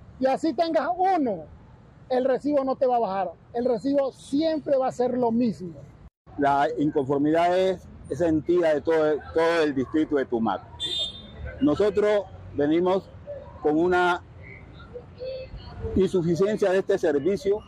y así tengas uno, el recibo no te va a bajar. El recibo siempre va a ser lo mismo. La inconformidad es, sentida de todo, todo el distrito de Tumaco. Nosotros venimos con una insuficiencia de este servicio.